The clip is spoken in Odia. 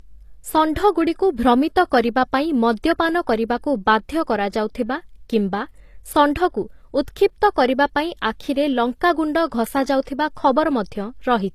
ଷଣ୍ଢଗୁଡ଼ିକୁ ଭ୍ରମିତ କରିବା ପାଇଁ ମଦ୍ୟପାନ କରିବାକୁ ବାଧ୍ୟ କରାଯାଉଥିବା କିମ୍ବା ଷଣ୍ଢକୁ ଉତ୍‌କ୍ଷିପ୍ତ କରିବା ପାଇଁ ଆଖିରେ ଲଙ୍କାଗୁଣ୍ଡ ଘଷାଯାଉଥିବା ଖବର ମଧ୍ୟ ରହିଛି